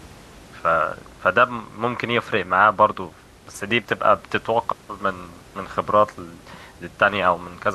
ف... فده ممكن يفرق معاه برضو بس دي بتبقى بتتوقع من من خبرات لل- للتانية او من كذا